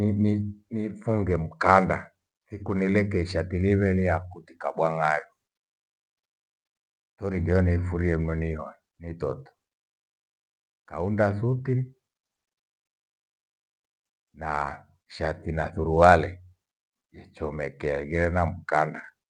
ni- ni ni- nifunge mkanda, thiku nileke ishati liwe liyakutika bwang'a yo. Thori ndio nitifurie ni mno nihoe ni hitho tu. Kaunda suti na shati na thuruale yechomekea ighire na mkanda